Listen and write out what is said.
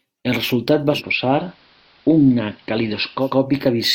El resultat va suposar una calidoscòpica visió